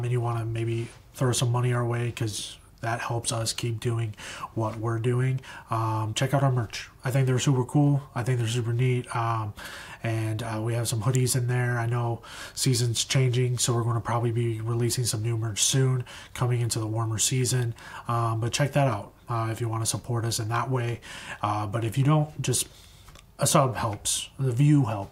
and you want to maybe throw some money our way because that helps us keep doing what we're doing. Um, check out our merch. I think they're super cool. I think they're super neat. Um, and uh, we have some hoodies in there. I know season's changing, so we're going to probably be releasing some new merch soon coming into the warmer season. Um, but check that out uh, if you want to support us in that way. Uh, but if you don't, just a sub helps, the view helps.